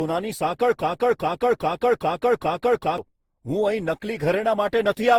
સોનાની સાંકળ હું અહીં નકલી ઘરેણાં માટે નથી